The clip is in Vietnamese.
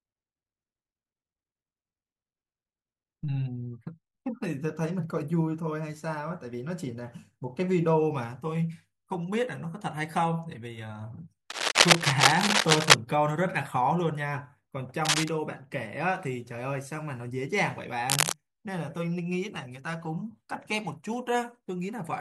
Ừ. thì tôi thấy mình coi vui thôi hay sao á tại vì nó chỉ là một cái video mà tôi không biết là nó có thật hay không tại vì ờ, câu cá tôi thường câu nó rất là khó luôn nha còn trong video bạn kể á, thì trời ơi sao mà nó dễ dàng vậy bạn nên là tôi nghĩ là người ta cũng cắt ghép một chút á tôi nghĩ là vậy